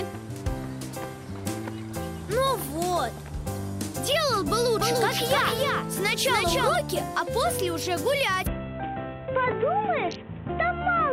Ну вот, делал бы лучше, как я. Сначала уроки, а после уже гулять.